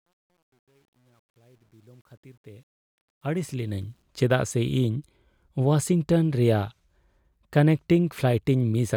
ᱠᱷᱚᱱ ᱫᱩᱵᱟᱭ ᱤᱧᱟᱹᱜ ᱯᱷᱞᱟᱭᱤᱴ ᱵᱤᱞᱚᱢ ᱠᱷᱟᱹᱛᱤᱨᱛᱮ ᱟᱹᱲᱤᱥ ᱞᱤᱱᱟᱹᱧ ᱪᱮᱫᱟᱜ ᱥᱮ ᱤᱧ ᱳᱣᱟᱥᱤᱝᱴᱚᱱ ᱨᱮᱭᱟᱜ ᱠᱟᱱᱮᱠᱴᱤᱝ ᱯᱷᱞᱟᱭᱤᱴᱤᱧ ᱢᱤᱥ